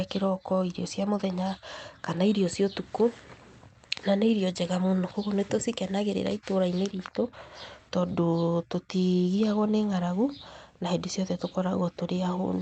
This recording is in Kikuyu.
kĩroko, irio cia mũthenya, kana irio cia ũtukũ, na nĩ irio njega mũno, nĩtũcikenagíríra itũra-inĩ ritũ, tondũ, tũtigiagwo nĩ ng'aragu, na hĩndĩ ciothe tũkoragwo tũrĩ ahũnu,